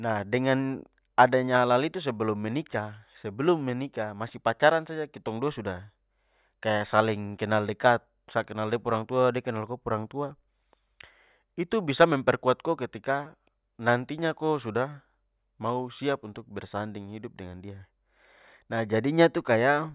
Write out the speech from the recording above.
Nah dengan adanya hal-hal itu sebelum menikah sebelum menikah- masih pacaran saja ketong dua sudah kaya saling kenal dekat, sa kenal de pu orang tua, de kenal ko pu orang tua. Itu bisa memperkuat ko, ketika nantinya ko sudah mau siap untuk bersanding hidup dengan dia. Nah jadinya tu kaya